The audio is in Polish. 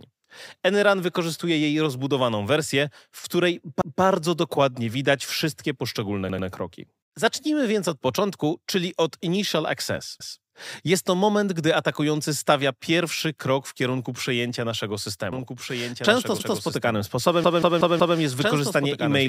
Enran wykorzystuje jej rozbudowaną wersję, w której bardzo dokładnie widać wszystkie poszczególne kroki. Zacznijmy więc od początku, czyli od Initial Access. Jest to moment, gdy atakujący stawia pierwszy krok w kierunku przejęcia naszego systemu. Często spotykanym sposobem jest wykorzystanie e-maili phishingowych,